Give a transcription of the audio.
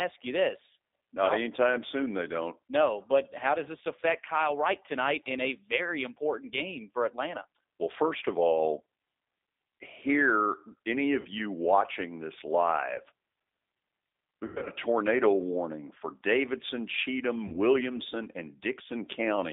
ask you this. Not anytime soon, they don't. No, but how does this affect Kyle Wright tonight in a very important game for Atlanta? Well, first of all, here, any of you watching this live, we've got a tornado warning for Davidson, Cheatham, Williamson, and Dickson counties